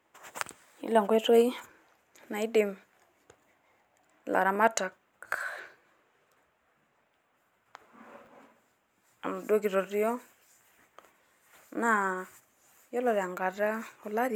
Yiolo enkoitoi naidim ilaramatak enaduo kitotio naa yiolo te nkata olari